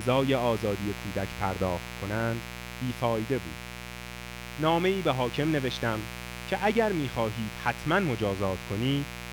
ازای آزادی کودک پرداخت کنند بیفایده بود نامه ای به حاکم نوشتم که اگر میخواهید حتما مجازات کنید